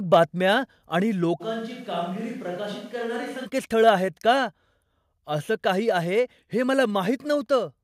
बातम्या आणि लोकांची कामगिरी प्रकाशित करणारी संकेतस्थळं आहेत का? असं काही आहे हे मला माहित नव्हतं.